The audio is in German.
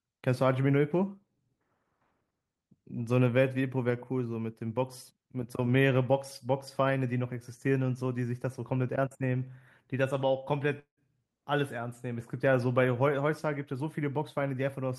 Kennst du Hajime no Ippo? So eine Welt wie Epo wäre cool, so mit dem Box, mit so mehrere Box, Boxvereine, die noch existieren und so, die sich das so komplett ernst nehmen, die das aber auch komplett alles ernst nehmen. Es gibt ja so bei heu- heutzutage gibt es ja so viele Boxvereine, die einfach nur das